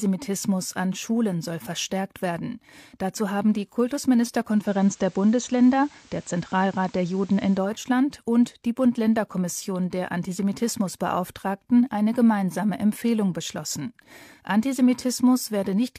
Antisemitismus an Schulen soll verstärkt werden. Dazu haben die Kultusministerkonferenz der Bundesländer, der Zentralrat der Juden in Deutschland und die Bund-Länder-Kommission der Antisemitismusbeauftragten eine gemeinsame Empfehlung beschlossen. Antisemitismus werde nicht